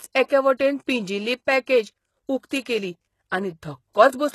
एके वटेन पिंजिल्ली पॅकेज उक्ती केली आनी धक्कोच बसलो